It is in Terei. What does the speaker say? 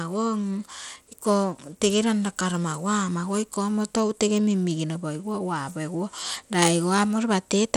aapoguo iko tege ranrakaroma guo, amaguo iko omoro egu tege minmigino pogiguo, egu apogi guo aiogo amo lopa tee